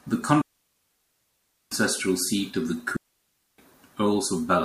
The country ancestral seat of the Coote Earls of